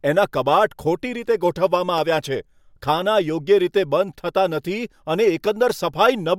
એનાં કબાટ ખોટી રીતે ગોઠવવામાં આવ્યાં છે, ખાનાં યોગ્ય રીતે બંધ થતાં નથી અને એકંદર સફાઈ